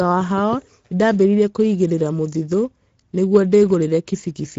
wa hao nĩ ndambirie kũĩgĩra mũthithũ nĩgũo ndĩgũrĩre kibikibi